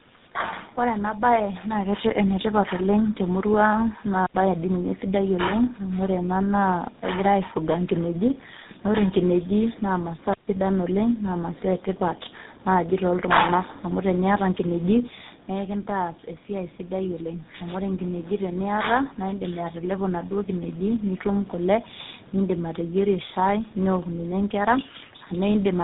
Ore ena baye naa enetipat oleng' temurua ang' naa embaye dii naa egirai aifuga inkineji naa ore inkineji naa imasaa sidan oleng' namaasa etipta naaji toltung'anak amu ekintaas esia sidai oleng' amu ore inkineji teniata naa indiim atalepo inkineji nitum kule nindiim ateyierie shai neewok ninye inkera neeidim.